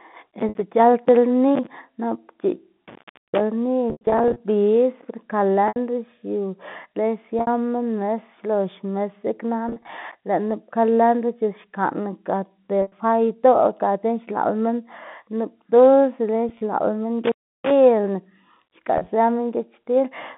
Este c̲h̲al ti lni nap c̲h̲ak lni c̲h̲al bispr kalend xiu lëꞌ siama mis xlox mis dzeknana lëꞌ nup kalendr xikan gaded fa idoꞌ ga dzekna xlaꞌl minn nup duls y luego xlaꞌl minn giachtilna xgaꞌzë minn giachtil